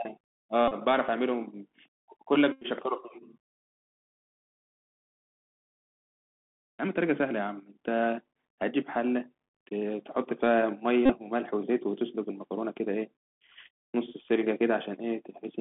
انا اه بعرف اعملهم كلك بيشكروا فيا يا عم طريقه سهله يا عم انت هتجيب حله ت- تحط فيها ميه وملح وزيت وتسلق المكرونه كده ايه نص السلقه كده عشان ايه تحس